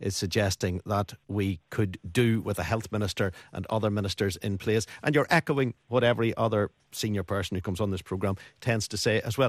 is suggesting that we could do with a health minister and other ministers in place. And you're echoing what every other senior person who comes on this program tends to say as well.